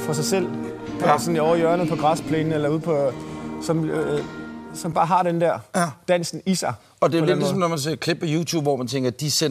for sig selv. Der er sådan over hjørnet på græsplænen eller ude på, som øh, som bare har den der ja. dansen i sig. Og det er lidt ligesom, når man ser klip på YouTube, hvor man tænker, at de er sendt